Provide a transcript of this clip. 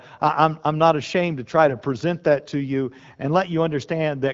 I'm, I'm not ashamed to try to present that to you and let you understand that